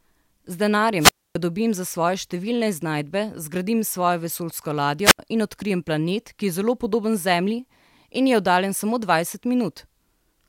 Z denarjem, ga dobim za svoje številne iznajdbe, zgradim svojo vesoljsko ladjo in odkrijem planet, ki je zelo podoben Zemlji in je oddaljen samo dvajset minut.